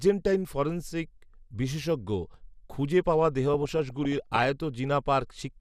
Argentine forensic বিশেষজ্ঞঃ খুঁজে পাওয়া দেহাবশেষগুলো আয়তজিনাপার